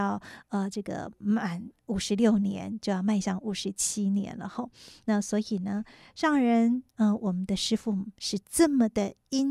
要呃，这个满五十六年就要迈向五十七年了哈。那所以呢，让人呃，我们的师父是这么的殷